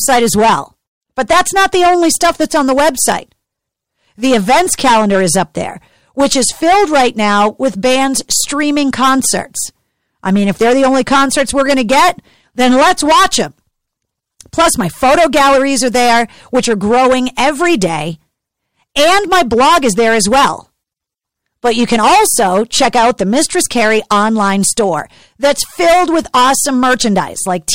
as well. But that's not the only stuff that's on the website. The events calendar is up there, which is filled right now with bands streaming concerts. I mean, if they're the only concerts we're going to get, then let's watch them. Plus, my photo galleries are there, which are growing every day and my blog is there as well. But you can also check out the Mistress Carrie online store that's filled with awesome merchandise like